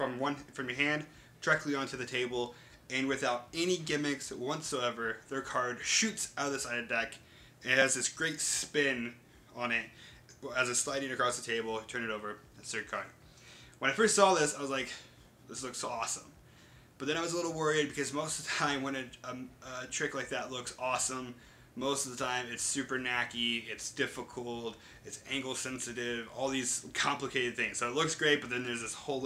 from one from your hand directly onto the table, and without any gimmicks whatsoever, their card shoots out of the side of the deck. It has this great spin on it as it's sliding across the table. Turn it over, that's their card. When I first saw this, I was like, this looks awesome. But then I was a little worried because most of the time when a, a, a trick like that looks awesome, most of the time it's super knacky, it's difficult, it's angle sensitive, all these complicated things. So it looks great, but then there's this whole